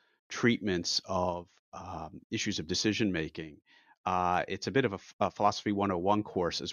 treatments of um, issues of decision making uh, it's a bit of a, a philosophy 101 course as